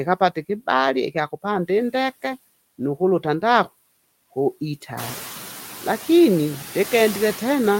ndikapati kibali kya kupandi ndege, nu huluta ndahu, huitali. Lakini, ndigendire tena,